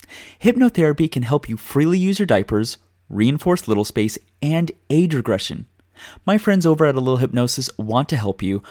Hypnotherapy can help you freely use your diapers, reinforce little space, and age regression. My friends over at A Little Hypnosis want to help you,